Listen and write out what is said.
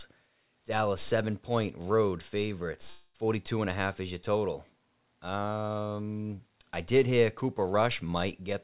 Dallas, seven point road favorites. 42 and a half is your total. Um, I did hear Cooper Rush might get